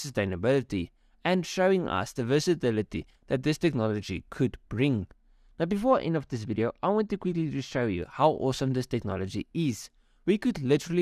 sustainability and showing us the versatility that this technology could bring. Now before I end of this video, I want to quickly just show you how awesome this technology is. We could literally